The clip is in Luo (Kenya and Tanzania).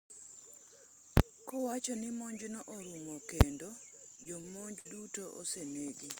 kowacho ni monjno orumo kendo jomonj duto osenegi